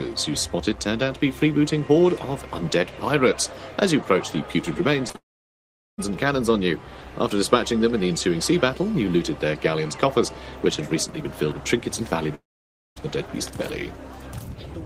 you spotted turned out to be freebooting horde of undead pirates. As you approached the putrid remains, they and cannons on you. After dispatching them in the ensuing sea battle, you looted their galleon's coffers, which had recently been filled with trinkets and valuables from the dead beast's belly.